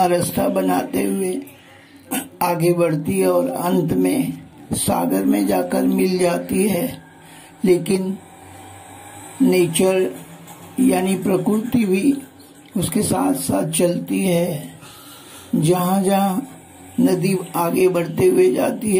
रास्ता बनाते हुए आगे बढ़ती है और अंत में सागर में जाकर मिल जाती है लेकिन नेचर यानी प्रकृति भी उसके साथ साथ चलती है जहाँ जहाँ नदी आगे बढ़ते हुए जाती